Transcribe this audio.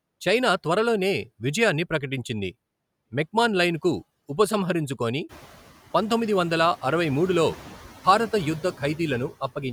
China త్వరలోనే విజయాన్ని ప్రకటించింది, మెక్మాన్ లైన్కు ఉపసంహరించుకొని, పంతొమ్మిది వందల అరవై మూడులో భారత యుద్ధ ఖైదీలను